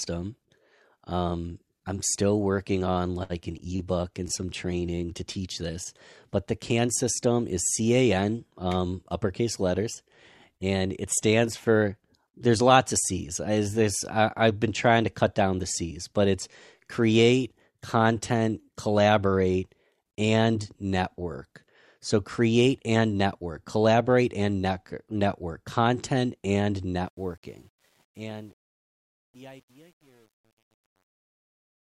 system. Um. I'm still working on like an ebook and some training to teach this. But the CAN system is C A N, um, uppercase letters, and it stands for. There's lots of C's. As this, I, have been trying to cut down the C's, but it's create, content, collaborate, and network. So create and network, collaborate and network, network, content and networking. And the idea here is we need to be more deliberate. I mean,